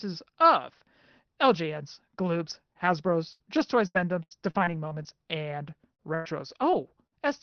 prices of LJNs, Galoobs, Hasbros, Just Toys Bendems, Defining Moments, and Retros. Oh,